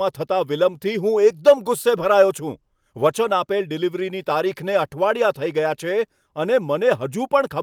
થતા વિલંબથી હું એકદમ ગુસ્સે ભરાયો છું. વચન આપેલ ડિલિવરીની તારીખને અઠવાડિયા થઈ ગયા છે, અને મને હજુ પણ